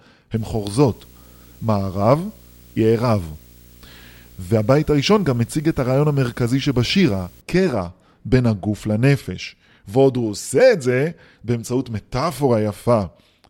הם חורזות. מערב, יערב. והבית הראשון גם מציג את הרעיון המרכזי שבשיר, הקרע בין הגוף לנפש. ועוד הוא עושה את זה באמצעות מטאפורה יפה,